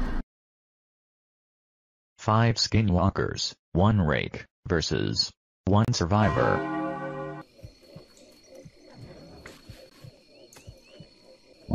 Five skinwalkers, one rake, versus one survivor.